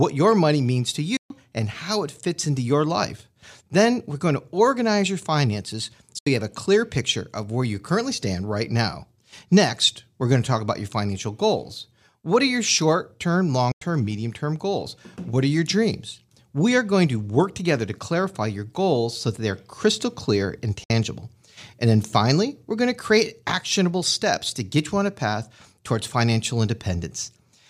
what your money means to you and how it fits into your life. Then, we're going to organize your finances so you have a clear picture of where you currently stand right now. Next, we're going to talk about your financial goals. What are your short term, long term, medium term goals? What are your dreams? We are going to work together to clarify your goals so that they're crystal clear and tangible. And then finally, we're going to create actionable steps to get you on a path towards financial independence.